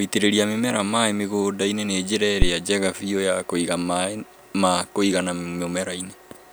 Gũitĩrĩria mĩmera maĩ mĩgũnda-inĩ ni njĩra ĩrĩa njega biũ ya kũiga maĩ ma kũigana mĩmera-inĩ.